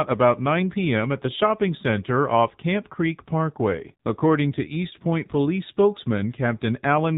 about 9 p.m. at the shopping center off Camp Creek Parkway, according to East Point police spokesman Captain Alan